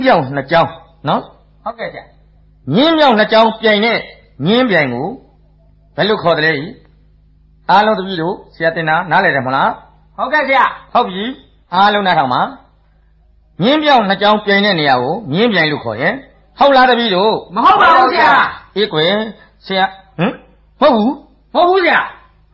ပြောင်နှစ်ကြောင်းနော်ဟုတ်ကဲ့ကြာငင်းပြောင်နှစ်ကြောင်းပြိုင်တဲ့ငင်းပြိုင်ကိုဘယ်လိုခေါ်တယ်လဲအားလုံးတပည့်တို့ဆရာတင်တာနားလည်တယ်မလားဟုတ်ကဲ့ဆရာဟုတ်ပြီအားလုံးနားထောင်ပါငင်းပြောင်နှစ်ကြောင်းပြိုင်တဲ့နေရာကိုငင်းပြိုင်လို့ခေါ်ရဲ့ဟုတ်လားတပည့်တို့မဟုတ်ပါဘူးဆရာအေးကွယ်ဆရာဟမ်မဟုတ်ဘူးမဟုတ်ဘူးဆရာ